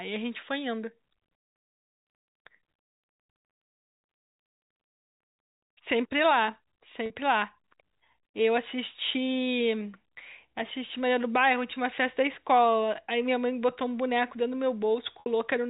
a gente foi indo. Sempre lá, sempre lá. Eu assisti, assisti Maria do Bairro, tinha uma festa da escola. Aí minha mãe botou um boneco dentro do meu bolso, colou que era o